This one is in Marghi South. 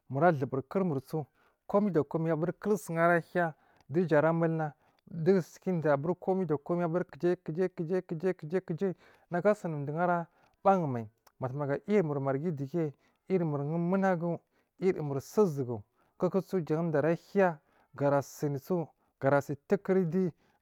muratubu rikurmurso komai da komai kulson ara hiyya du jara mulna dugu sukadiyya aburi komai da kuma kujai kujai kujai nagu asini duho raban mai matumagu iyiri murmarghi digge iyirimurwon muna gu iyiri mur susugu kukuso janda ara hiyya gara sunsu gara sun tukar uvi